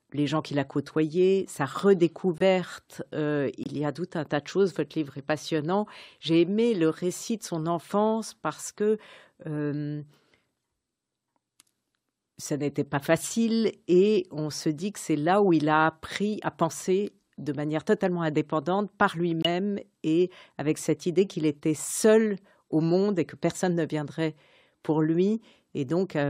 les gens qu'il a côtoyés, sa redécouverte, il y a tout un tas de choses. Votre livre est passionnant. J'ai aimé le récit de son enfance parce que ça n'était pas facile et on se dit que c'est là où il a appris à penser de manière totalement indépendante par lui-même et avec cette idée qu'il était seul au monde et que personne ne viendrait pour lui et donc euh,